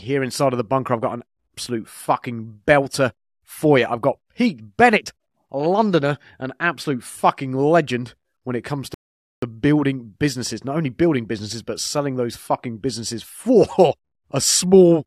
here inside of the bunker, I've got an absolute fucking belter for you. I've got Pete Bennett, a Londoner, an absolute fucking legend when it comes to building businesses. Not only building businesses, but selling those fucking businesses for a small